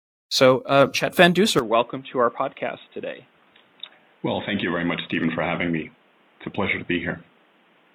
So, uh, Chet Van Duzer, welcome to our podcast today. Well, thank you very much, Stephen, for having me. It's a pleasure to be here.